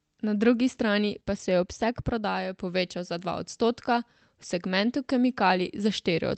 Na drugi strani pa se je obseg prodaje povečal za dva odstotka, v segmentu kemikalij za štiri